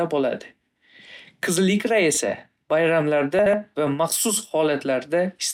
bo'ladi. Qizil ikra esa bayramlarda va maxsus holatlarda